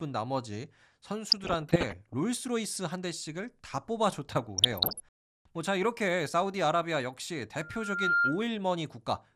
나머지 선수들한테 롤스로이스 한 대씩을 다 뽑아줬다고 해요. 뭐 자, 이렇게 사우디아라비아 역시 대표적인 오일머니 국가,